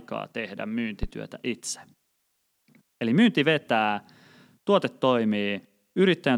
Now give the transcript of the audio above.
aikaa tehdä myyntityötä itse. Eli myynti vetää, tuote toimii, yrittäjä on